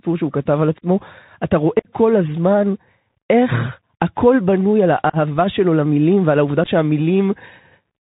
שהוא כתב על עצמו, אתה רואה כל הזמן איך הכל בנוי על האהבה שלו למילים ועל העובדה שהמילים